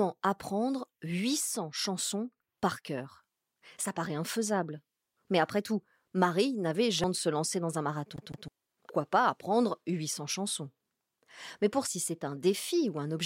apprendre 800 chansons par cœur Ça paraît infaisable. Mais après tout, Marie n'avait jamais de se lancer dans un marathon. pourquoi pas apprendre 800 chansons Mais pour si c'est un défi ou un